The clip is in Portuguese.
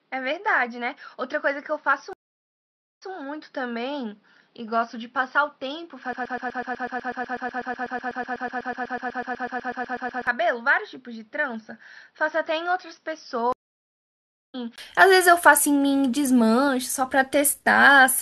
É verdade, né? Outra coisa que eu faço muito também, e gosto de passar o tempo fazendo cabelo, vários tipos de trança. Faço até em outras pessoas, mim. Às vezes eu faço em mim e desmancho só pra testar,